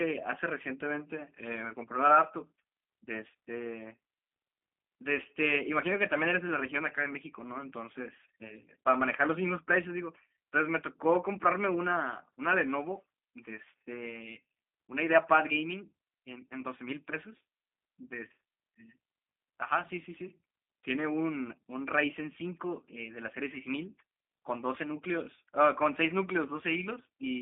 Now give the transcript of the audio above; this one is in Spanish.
que hace recientemente eh, me compré una laptop de este, imagino que también eres de la región acá en México, ¿no? Entonces, eh, para manejar los mismos precios, digo, entonces me tocó comprarme una, una Lenovo, de este, una IdeaPad Gaming en, en doce mil pesos. De este, ajá, sí, sí, sí. Tiene un, un Ryzen 5 eh, de la serie 6000 con 12 núcleos, ah, con 6 núcleos, 12 hilos